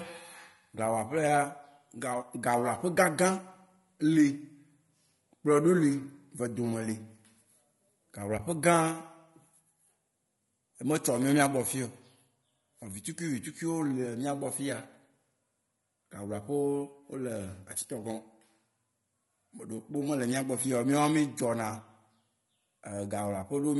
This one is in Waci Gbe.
gawlaƒea, gawlaƒegã gã li, kplɔe ɖo li, ve dome li. Gawlaƒe gã me tsɔ míawo mía gbɔ le fiya oo. Vitukui vitukui wó le mía gbɔ fiya. Gawlaƒe wó, wóle Atitɔgɔn. Ɖekpe me le mía gbɔ fiya oo. mí dzɔ na, gawlaƒe ɖe